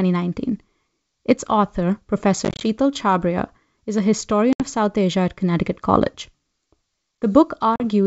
2019. Its author, Professor Sheetal Chabria, is a historian of South Asia at Connecticut College. The book argues